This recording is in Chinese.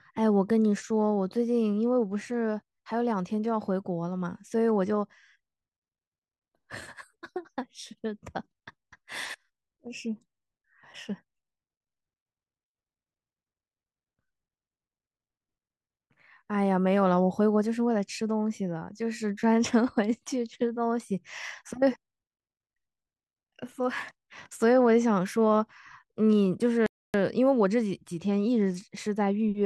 哎，我跟你说，我最近因为我不是还有两天就要回国了嘛，所以我就，是的，是，是，哎呀，没有了，我回国就是为了吃东西的，就是专程回去吃东西，所。所以我就想说，你就是因为我这几几天一直是在预约